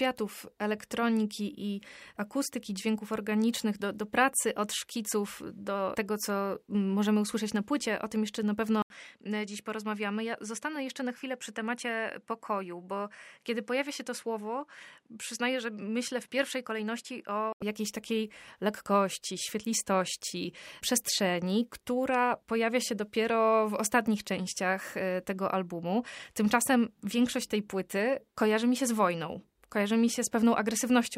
światów elektroniki i akustyki, dźwięków organicznych, do, do pracy od szkiców do tego, co możemy usłyszeć na płycie, o tym jeszcze na pewno e, dziś porozmawiamy. Ja zostanę jeszcze na chwilę przy temacie pokoju, bo kiedy pojawia się to słowo, przyznaję, że myślę w pierwszej kolejności o jakiejś takiej lekkości, świetlistości przestrzeni, która pojawia się dopiero w ostatnich częściach y, tego albumu. Tymczasem większość tej płyty kojarzy mi się z wojną kojarzy mi się z pewną agresywnością